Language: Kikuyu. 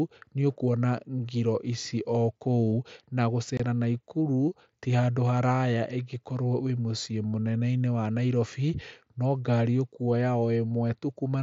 nĩ ũkuona ngiro ici o kũu. Na gũcera Nakuru, ti handũ haraya angĩkorwo wĩ mũciĩ mũnene-inĩ wa Nairobi. No ngari ũkuoya o ĩmwe tu kuuma